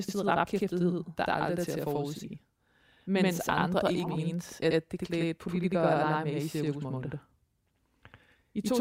tvistet rapkæftighed, der aldrig er til at forudsige. Mens andre ikke ja. mente, at det klædte politikere at lege med i Cirkus Molde. I